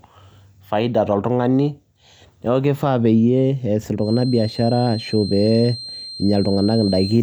faida toltung'ani, neeku kifaa peyie ees iltung'anak biashara, ashu pee enya iltung'anak idaikin